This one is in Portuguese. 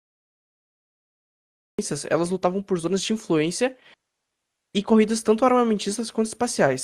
potências elas lutavam por zonas de influência e corridas tanto armamentistas quanto espaciais,